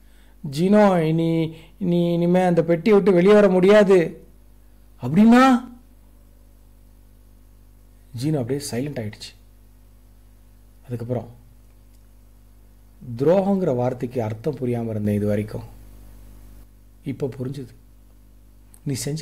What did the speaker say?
ஜீனோ இனி இனி இனிமேல் அந்த பெட்டியை விட்டு வெளியே வர முடியாது அப்படின்னா ஜீனோ அப்படியே சைலண்ட் ஆகிடுச்சு அதுக்கப்புறம் துரோகங்கிற வார்த்தைக்கு அர்த்தம் புரியாமல் இருந்தேன் இது வரைக்கும் இப்போ புரிஞ்சுது நீ செஞ்சது